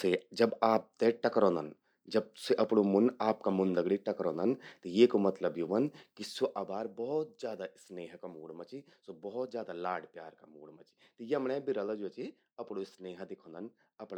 से जब आपते टकरौंदन, जब सि अपणूं मुन आपका मुन दगणि टकरौंदन, येकु मतलब यो ह्वंद कि स्वो अभि बहुत ज्यादा स्नेह का मूड मां चि। भौत ज्यादा लाड-प्यार का मूड मां चि। त यमणें बिरल़ा जो चि अपणूं स्नेह दिखौंदन अपणा